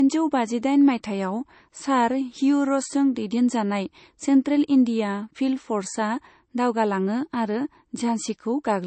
बाजिदाइन मायथाइयाव, सार हियु र'सजों दैदेन जानाय सेन्ट्रेल इन्डिया फिल्ड फ'र्सआ दावगा लाङो आरो झासिखौ